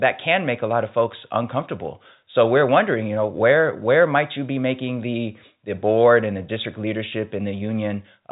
that can make a lot of folks uncomfortable. So we're wondering, you know, where where might you be making the the board and the district leadership and the union